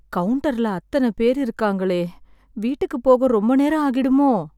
கவுன்டர்ல அத்தனப் பேரு இருக்காங்களே! வீட்டுக்குப் போக ரொம்ப நேரம் ஆகிடுமோ?